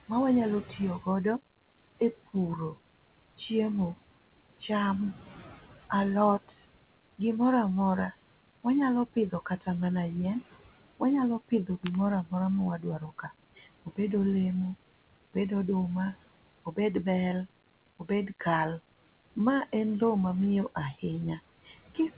ma wanyalo tiyogodo e puro chiemo, cham, alot, gimoro amora mwanyalo pidho kata mana yien. Wanyalo pidho gimoro amora ma wadwaro ka. Obed olemo, obed oduma, obed bel, obed kal. Ma en lowo ma miyo ahinya.